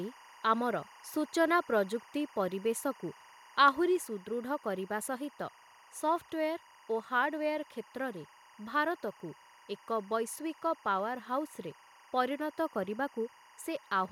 ଆମର ସୂଚନା ପ୍ରଯୁକ୍ତି ପରିବେଶକୁ ଆହୁରି ସୁଦୃଢ଼ କରିବା ସହିତ ସପ୍ଟୱେର୍ ଓ ହାର୍ଡ଼ଓୟାର କ୍ଷେତ୍ରରେ ଭାରତକୁ ଏକ ବୈଶ୍ୱିକ ପାୱାର ହାଉସରେ ପରିଣତ କରିବାକୁ ସେ